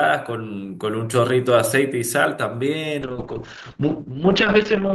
con, con un chorrito de aceite y sal también, o co- mu- muchas veces mu-